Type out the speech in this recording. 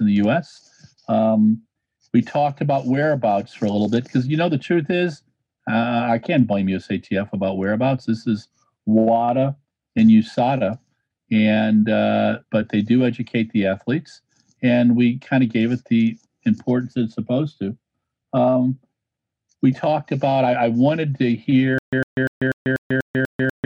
in the U.S. Um, we talked about whereabouts for a little bit because you know the truth is uh, I can't blame USATF about whereabouts. This is WADA and USADA, and uh, but they do educate the athletes, and we kind of gave it the importance it's supposed to. Um, we talked about I, I, wanted to hear